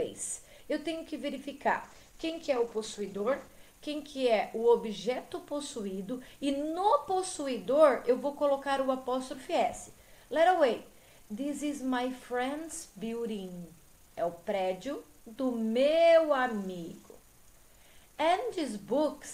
place. Eu tenho que verificar quem que é o possuidor, quem que é o objeto possuído e no possuidor eu vou colocar o apóstrofe S. Let away. This is my friend's building. É o prédio do meu amigo. And these books